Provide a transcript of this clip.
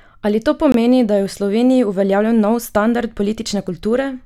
Ali to pomeni, da je v Sloveniji uveljavljen nov standard politične kulture?